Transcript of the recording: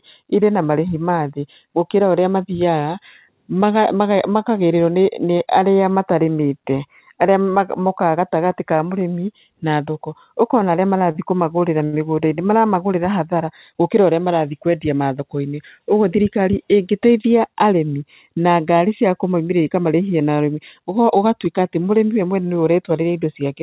igĩe na marĩhi ma thĩ, gũkĩra ũrĩa mathiaga makagíĩĩrũo nĩ arĩa matarĩmĩte, arĩa mokaga gatagatĩ ka mũrĩmi na thoko. Ũkona aríĩ marathi kũmagũrĩra mũgũnda-inĩ mara, agũrĩra hathara gũkĩra ũrĩa marathi kũendia mathoko-inĩ. Ũguo thirikari ĩngĩteithia arĩmi na ngari cia kũmaumĩria ikamarĩhia nathĩ ũgatuĩka atĩ mũrĩmi we mwene nĩwe ũretwarĩra indo ciake